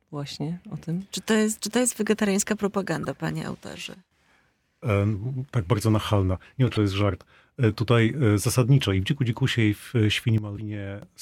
właśnie o tym. Czy to jest, czy to jest wegetariańska propaganda, panie autorze? Tak, bardzo nachalna. Nie, oczywiście to jest żart. E, tutaj e, zasadniczo i w Dziku Dzikusie i w e, Świni Malwinie